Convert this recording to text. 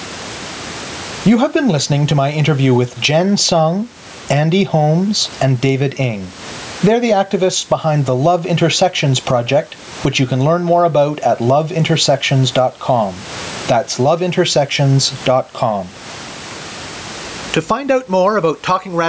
You have been listening to my interview with Jen Sung, Andy Holmes, and David Ng. They're the activists behind the Love Intersections Project, which you can learn more about at loveintersections.com. That's loveintersections.com. To find out more about Talking